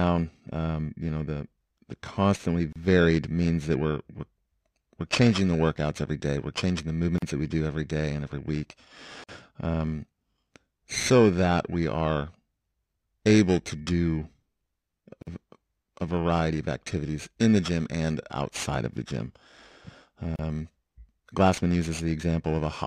down, um, you know, the the constantly varied means that we're we're we're changing the workouts every day. We're changing the movements that we do every day and every week, um, so that we are able to do a, variety of activities in the gym and outside of the gym. Um, Glassman uses the example of a